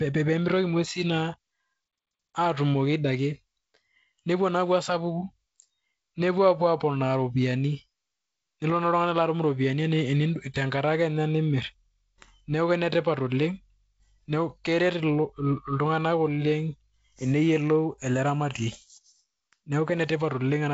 Pemitoki ing'uesi naa atumoki aidakie, neepuo naa apuo asapuku, nepuo apuo aponaa iropiani. Nilo naa oltung'ani atum iropiani tenkata kenya nimir, neeku enetipat oleng', neeku keret ltung'ana oleng teneyiolou eleramatie. Neeku enetipat oleng'